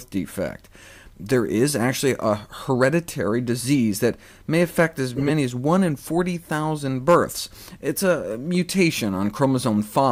defect there is actually a hereditary disease that may affect as many as 1 in 40,000 births. It's a mutation on chromosome